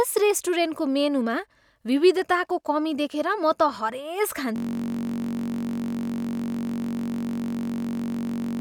यस रेस्टुरेन्टको मेनुमा विविधताको कमी देखेर म त हरेस खान्छु,